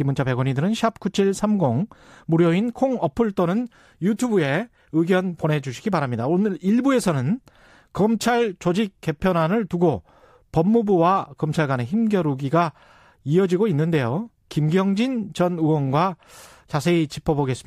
문자 100원이 드는 샵 9730 무료인 콩 어플 또는 유튜브에 의견 보내주시기 바랍니다. 오늘 1부에서는 검찰 조직 개편안을 두고 법무부와 검찰 간의 힘겨루기가 이어지고 있는데요. 김경진 전 의원과 자세히 짚어보겠습니다.